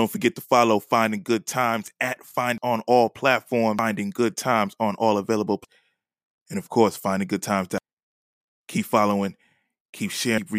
don't forget to follow Finding Good Times at Finding on all platforms, Finding Good Times on all available And of course, findinggoodtimes.com. Keep following, keep sharing, keep